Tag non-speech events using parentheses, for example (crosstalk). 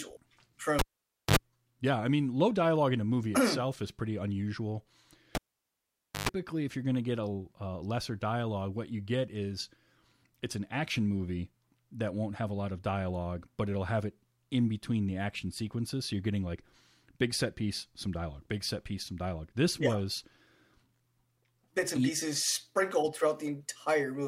for a Yeah, I mean, low dialogue in a movie (clears throat) itself is pretty unusual. typically, if you're going to get a, a lesser dialogue, what you get is it's an action movie that won't have a lot of dialogue, but it'll have it in between the action sequences. So you're getting like big set piece, some dialogue, big set piece, some dialogue. This yeah. was bits and pieces sprinkled throughout the entire